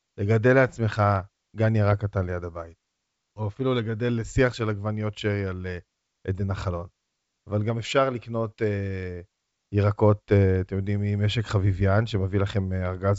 לגדל לעצמך גן ירק קטן ליד הבית, או אפילו לגדל שיח של עגבניות שרי על אה, עדן החלון. אבל גם אפשר לקנות אה, ירקות, אה, אתם יודעים, ממשק חביביין, שמביא לכם אה, ארגז